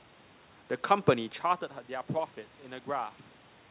the company charted their profits in a graph